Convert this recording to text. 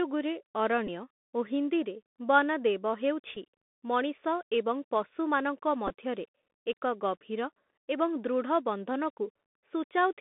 ତେଲୁଗୁରେ ଅରଣ୍ୟ ଓ ହିନ୍ଦୀରେ ବନଦେବ, ହେଉଛି ମଣିଷ ଏବଂ ପଶୁମାନଙ୍କ ମଧ୍ୟରେ ଏକ ଗଭୀର ଏବଂ ଦୃଢ଼ ବନ୍ଧନକୁ ସୂଚାଉଥିବା